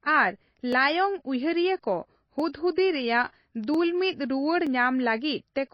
ᱟᱨ ᱞᱟᱭᱚᱝ ᱩᱭᱦᱟᱹᱨᱤᱭᱟᱹ ᱠᱚ ᱦᱩᱫᱽᱦᱩᱫᱤ ᱨᱮᱭᱟᱜ ᱫᱩᱞᱢᱤᱫ ᱨᱩᱣᱟᱲ ᱧᱟᱢ ᱞᱟᱹᱜᱤᱫ ᱛᱮᱠᱚ